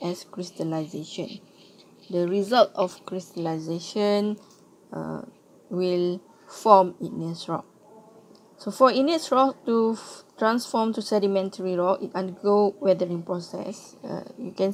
as crystallization. The result of crystallization uh, will form igneous rock. So for inert rock to transform to sedimentary rock, it undergo weathering process. Uh, you can